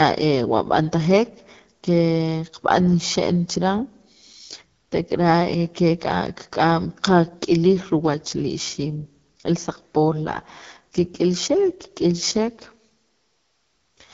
wa b'anatajek keqab'an ixe'n chiran tek'ara' kik qak'ilij riwach li ixiim li saqpol la' kik'ilxek kik'ilxek